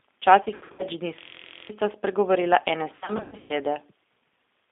Včasih po več dni nista spregovorila ene same besede.